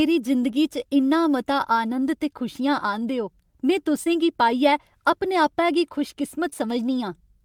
मेरी जिंदगी च इन्ना मता आनंद ते खुशियां आह्नदे ओ। में तुसें गी पाइयै अपने आपै गी खुशकिस्मत समझनी आं।